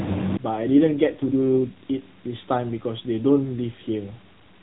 but I didn't get to do it this time because they don't live here